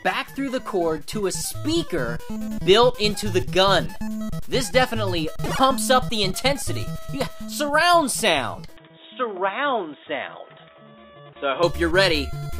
back through the cord to a speaker built into the gun. This definitely pumps up the intensity. Yeah, surround sound. Surround sound. So I hope you're ready.